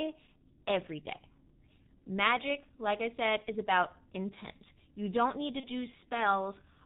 every day. Magic, like I said, is about intent. You don't need to do spells